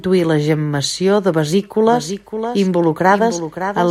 intuir la gemmació de vesícules involucrades en